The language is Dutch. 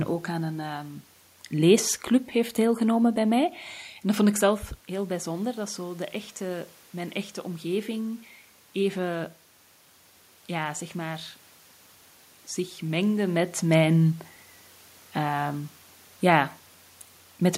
ook aan een ehm, leesclub heeft deelgenomen bij mij. En dat vond ik zelf heel bijzonder, dat zo de echte, mijn echte omgeving even, ja, zeg maar, zich mengde met mijn, ehm, ja, met